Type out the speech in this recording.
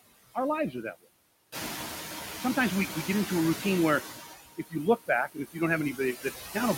Our lives are that way. Sometimes we, we get into a routine where if you look back and if you don't have anybody that's accountable